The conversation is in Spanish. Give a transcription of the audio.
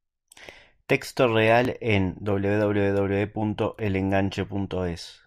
Texto real en www.elenganche.es